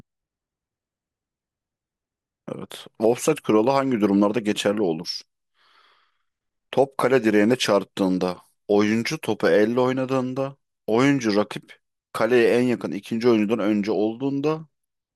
Evet. Offside kuralı hangi durumlarda geçerli olur? Top kale direğine çarptığında, oyuncu topu elle oynadığında, oyuncu rakip kaleye en yakın ikinci oyuncudan önce olduğunda,